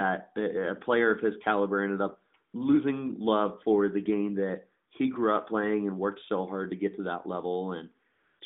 that a player of his caliber ended up losing love for the game that he grew up playing and worked so hard to get to that level. And it's